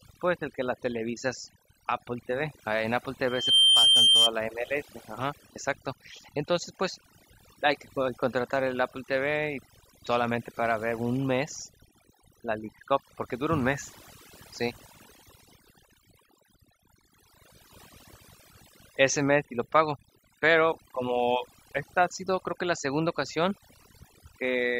pues el que la televisa es Apple TV. Ah, En Apple TV se pasan toda la MLS, ajá, exacto. Entonces, pues hay que co- contratar el Apple TV y solamente para ver un mes la Leagues Cup, porque dura un mes, ¿sí? Ese mes y lo pago. Pero como esta ha sido, creo que la segunda ocasión que,